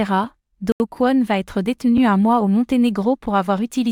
Terra, Do va être détenu un mois au Monténégro pour avoir utilisé